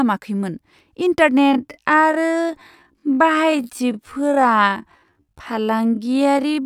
खालामाखैमोन, इन्टारनेट आरो बाहायथिफोरा फालांगियारि